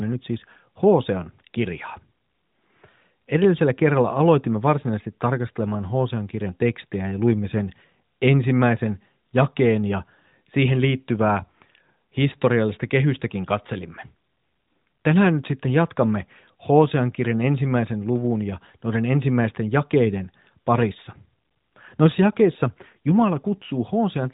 nyt siis Hosean kirjaa. Edellisellä kerralla aloitimme varsinaisesti tarkastelemaan Hosean kirjan tekstiä ja luimme sen ensimmäisen jakeen ja siihen liittyvää historiallista kehystäkin katselimme. Tänään nyt sitten jatkamme Hosean kirjan ensimmäisen luvun ja noiden ensimmäisten jakeiden parissa – Noissa jakeissa Jumala kutsuu Hosean